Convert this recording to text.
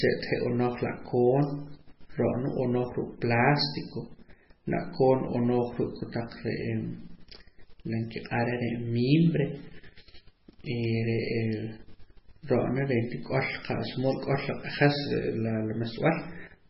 cha re'ta je' b'anooj la'koon ro'na b'anooj ruu' plástico la'koon b'anooj ruu' kotaq re'ee la nkiq'ar re' ree mimbre re'ee ro'na re' nrik'ol qa'sa moo nrik'ol la q'ajas laa la meesb'al